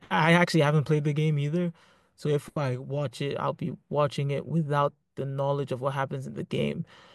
I actually haven't played the game either, so if I watch it, I'll be watching it without the knowledge of what happens in the game.